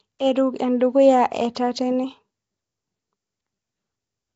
Eruk edukuya etatene.